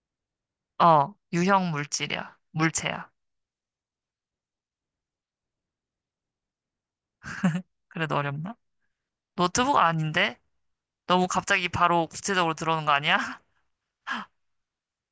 어, 유형 물질이야. 물체야. 그래도 어렵나? 노트북 아닌데? 너무 갑자기 바로 구체적으로 들어오는 거 아니야?